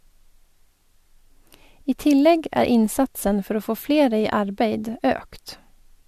I tillegg er innsatsen for å få flere i arbeid økt.